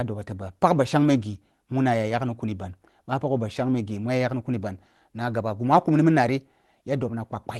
doba ter ba pag ba shengme ghi muna ya ya kuni ban na gaba ghi ma’ah kum na min nari ya dobna ɓamɓai-ghi